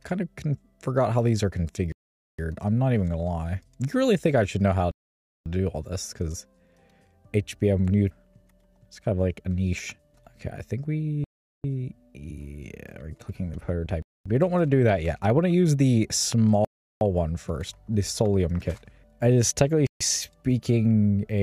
kind of forgot how these are configured. I'm not even gonna lie. You really think I should know how to do all this because HBM new, it's kind of like a niche. Okay, I think we, yeah, we're clicking the prototype. We don't want to do that yet. I want to use the small one first, the Solinium kit. It is technically speaking